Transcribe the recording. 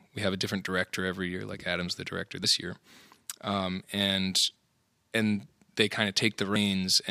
we have a different director every year. Like Adam's the director this year, um, and and they kind of take the reins.